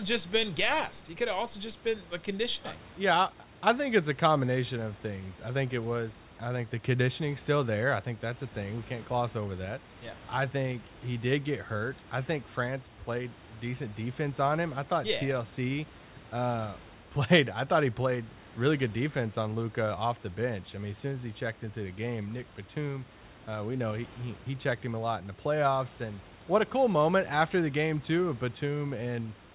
just been gassed. He could also just been the conditioning. Uh, yeah, I think it's a combination of things. I think it was. I think the conditioning's still there. I think that's a thing. We can't gloss over that. Yeah. I think he did get hurt. I think France played decent defense on him. I thought yeah. TLC uh, played. I thought he played really good defense on Luka off the bench. I mean, as soon as he checked into the game, Nick Batum uh, we know he, he, he checked him a lot in the playoffs, and what a cool moment after the game too of Batum and